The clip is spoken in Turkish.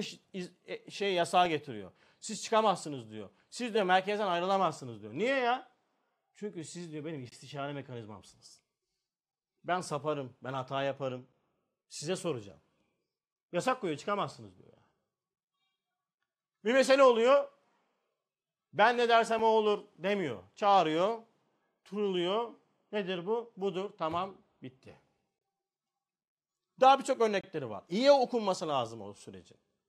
iz, e, şey yasağı getiriyor. Siz çıkamazsınız diyor. Siz diyor merkezden ayrılamazsınız diyor. Niye ya? Çünkü siz diyor benim istişare mekanizmamsınız. Ben saparım, ben hata yaparım. Size soracağım. Yasak koyuyor çıkamazsınız diyor. Yani. Bir mesele oluyor. Ben ne dersem o olur demiyor. Çağırıyor. Turuluyor. Nedir bu? Budur. Tamam Bitti. Daha birçok örnekleri var. İyi okunması lazım o sürecin.